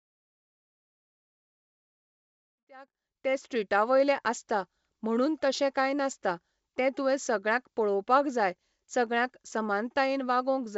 करून कोण पळोवपाक वचना कित्याक ते स्ट्रिटा वयले आसता म्हणून तशें काय नासता तें तुवें सगळ्यांक पळोवपाक जाय सगळ्यांक समानतायेन वागोंग